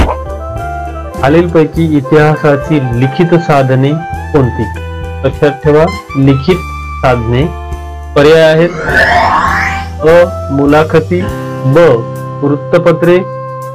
खालीलपैकी इतिहासाची लिखित साधने कोणती लक्षात ठेवा लिखित साधने पर्याय आहेत अ मुलाखती ब वृत्तपत्रे